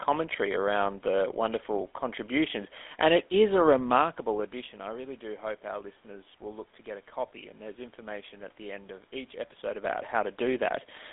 commentary around the wonderful contributions. And it is a remarkable edition. I really do hope our listeners will look to get a copy and there's information at the end of each episode about how to do that.